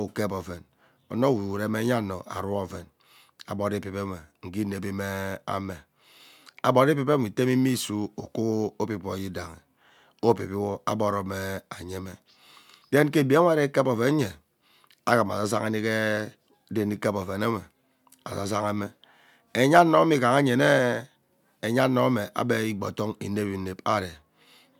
ukep oven ono wu reme enya ano arui oven agboro ibib enwe ighee inevi mme amme agboro ibib nwe ere me imiisuu ukuu bibwo yidayhi ubibiwo agboro mme agheme yen ke egbi enwe ari kep oven nyee aghama zaazami ghee deen ikep oven nwe azaza ghem enye ano egbe ighahayenee enya ano mme agbe igbo odong inep inep aree